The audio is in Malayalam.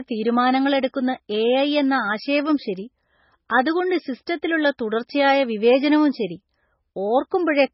തീരുമാനങ്ങൾ എടുക്കുന്ന എ.ഐ. എന്ന ആശയവും ശരി, അതുകൊണ്ടു സിസ്റ്റത്തിലുള്ള തുടർച്ചയായ വിവേചനവും ശരി, ഓര്‍ക്കുമ്പഴേ